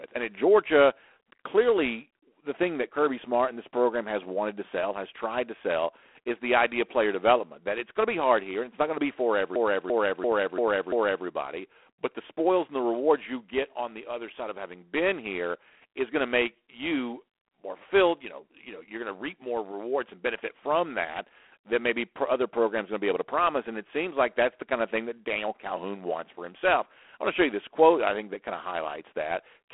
with? And at Georgia, clearly the thing that Kirby Smart and this program has wanted to sell, has tried to sell, is the idea of player development. That it's going to be hard here and it's not going to be for everybody, but the spoils and the rewards you get on the other side of having been here is going to make you more fulfilled. You know, you know, you're going to reap more rewards and benefit from that that maybe other programs going to be able to promise. And it seems like that's the kind of thing that Daniel Calhoun wants for himself. I want to show you this quote. I think that kind of highlights that.